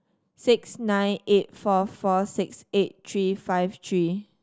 six nine eight four four six eight three five three